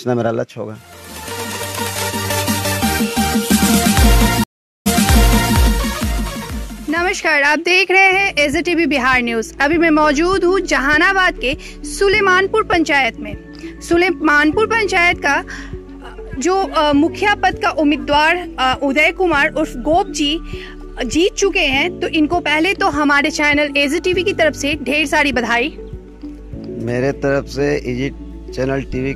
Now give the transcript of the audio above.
मेरा लक्ष्य होगा नमस्कार आप देख रहे हैं एज टीवी बिहार न्यूज़ अभी मैं मौजूद हूँ जहानाबाद के सुलेमानपुर पंचायत में सुलेमानपुर पंचायत का जो मुखिया पद का उम्मीदवार उदय कुमार उर्फ गोप जी जीत चुके हैं तो इनको पहले तो हमारे चैनल एज टीवी की तरफ से ढेर सारी बधाई मेरे तरफ से इजी चैनल टीवी